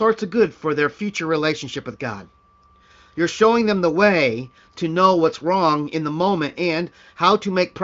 sorts of good for their future relationship with God. You're showing them the way to know what's wrong in the moment and how to make